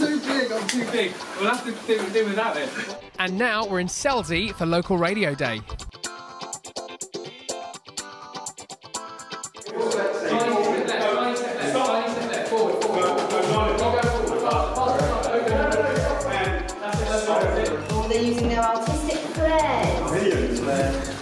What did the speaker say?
too big, I'm too big. We'll have to do, do without it. And now we're in Selsey for local radio day. They're using their artistic flair. Brilliant,